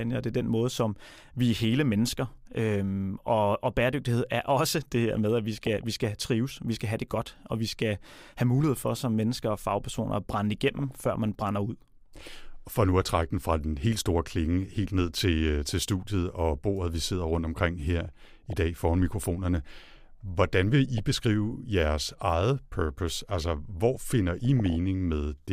Tanja, og det er den måde, som vi er hele mennesker. Øhm, og, og bæredygtighed er også det her med, at vi skal, vi skal trives, vi skal have det godt, og vi skal have mulighed for som mennesker og fagpersoner at brænde igennem, før man brænder ud for nu at trække den fra den helt store klinge helt ned til, øh, til studiet og bordet, vi sidder rundt omkring her i dag foran mikrofonerne. Hvordan vil I beskrive jeres eget purpose? Altså, hvor finder I mening med